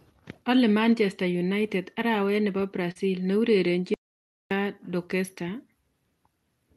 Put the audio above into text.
ale manchester united arawet nepo brazil ne urerenjin shakhtar Donetsk